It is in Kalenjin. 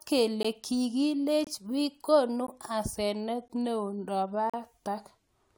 kele kikilech bik konu asenet neo robatak.